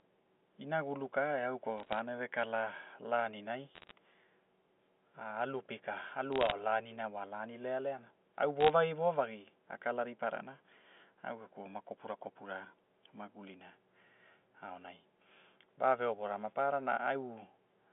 Inagulu ka e au au kwaua panevekala, laninai, a alu pika aluao lanina wa lani lealeana, au wovagi wovagi, a kala riparana, au geku oma kopurakopura magulina, aonai, vave owora mapararana au,